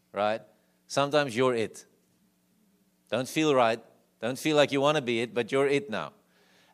Right? Sometimes you're it. Don't feel right. Don't feel like you want to be it, but you're it now.